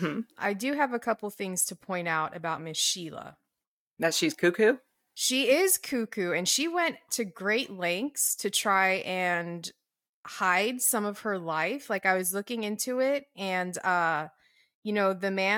mm-hmm. I do have a couple things to point out about Miss Sheila. That she's cuckoo. She is cuckoo, and she went to great lengths to try and hide some of her life. Like I was looking into it, and uh, you know, the man